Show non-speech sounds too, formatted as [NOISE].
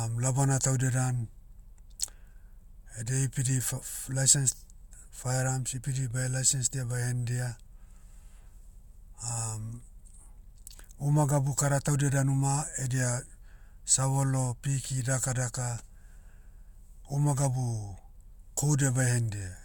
[HESITATION] labana taudia dan, edia ipidi faf- license, fire arms ipidi bae license dia bae hendia, [HESITATION] uma gabu kara taudia danu ma edia, shavolo piki daka daka, uma gabu, kohudia bae hendia,